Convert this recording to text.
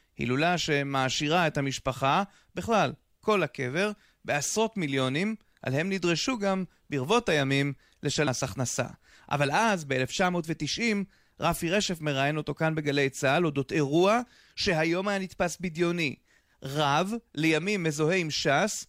הילולה שמעשירה את המשפחה, בכלל, כל הקבר, בעשרות מיליונים, עליהם נדרשו גם, ברבות הימים, לשלם מס הכנסה. אבל אז, ב-1990, רפי רשף מראיין אותו כאן בגלי צה"ל אודות אירוע שהיום היה נתפס בדיוני. רב, לימים מזוהה עם ש"ס,